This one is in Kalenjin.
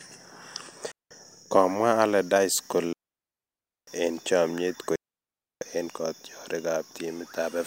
komwa Allardyce kole en chomyet koig en kotiorig ap timit ap